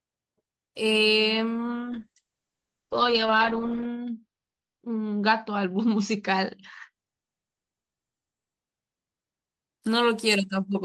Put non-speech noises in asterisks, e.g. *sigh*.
Em, puedo llevar un, un gato al bus *laughs* musical. No lo quiero tampoco,